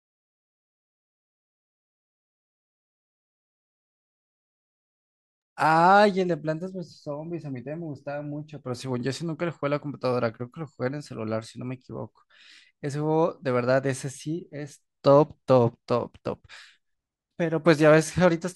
Ay, el de Plantas versus Zombies, a mí también me gustaba mucho, pero según yo sí nunca lo jugué en la computadora, creo que lo jugué en el celular, si no me equivoco. Ese juego, de verdad, ese sí es top, top, top, top. Pero pues ya ves que ahorita